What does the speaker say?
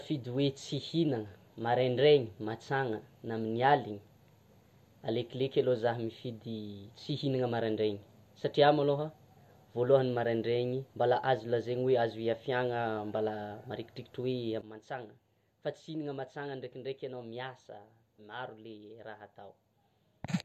misafidy hoe tsy hihinana maraindraigny, mantsana, na amin'ny aliny, alekoleko alôha za mifdy tsy hihinana marandraigny, satria malôha voalohany maraindraigny mbola azo lazainy hoe azo iafiana mbola marikidrikidry hoe amin'ny mantsana, fa tsy hihinana mantsana ndrekindreky anao miasa, maro le raha atao.